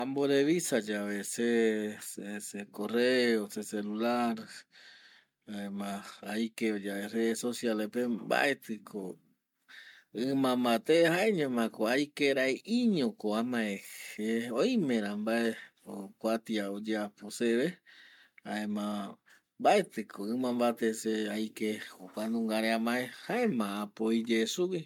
Amborevisa yave se correo se celulara aike yave rede sociales pe mbaeti ai mbate jaeño ma ko aike raiño je oime ra mbae kuatia oyapo seve jaema mbaeti ko ima vaete se aike jokuanunga re amae jaemai apoi ye sugüi.